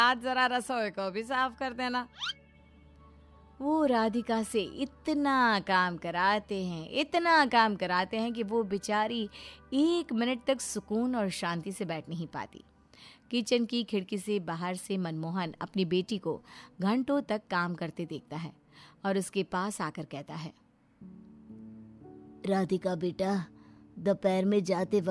हाथ जरा रसोई को भी साफ कर देना वो राधिका से इतना काम कराते हैं इतना काम कराते हैं कि वो बेचारी एक मिनट तक सुकून और शांति से बैठ नहीं पाती किचन की खिड़की से बाहर से मनमोहन अपनी बेटी को घंटों तक काम करते देखता है और उसके पास आकर कहता है राधिका बेटा दोपहर में जाते